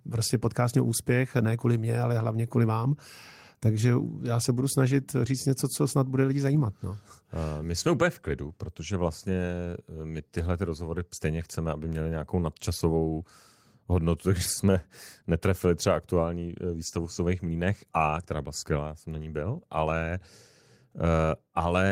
prostě podcast měl úspěch, ne kvůli mě, ale hlavně kvůli vám. Takže já se budu snažit říct něco, co snad bude lidi zajímat. No. My jsme úplně v klidu, protože vlastně e, my tyhle ty rozhovory stejně chceme, aby měli nějakou nadčasovou hodnotu, takže jsme netrefili třeba aktuální e, výstavu v Sových mínech a, která byla skvělá, já jsem na ní byl, ale, e, ale